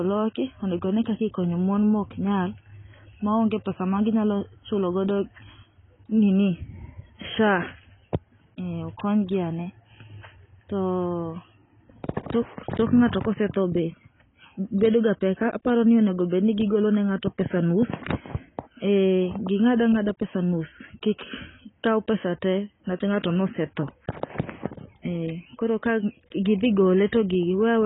loki onego ne kaka ikonyo mon ma ok nyal, maonge pesa ma ginyalo chulo godo nini SHA.,ee okony gi ane to tok ng'ato ka osetho be bedo ga pek. Aparo ni onego gigol noga ng'ato pesa nus. Ging‘ad ang'ada pesa nus. Kik kaw pesa te newach ng‘ato ne osetho, ee koro ka gidhi gole to giwe aweya